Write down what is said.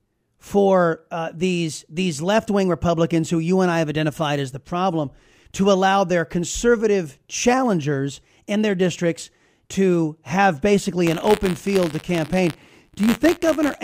for uh, these these left wing Republicans who you and I have identified as the problem to allow their conservative challengers in their districts to have basically an open field to campaign. Do you think Governor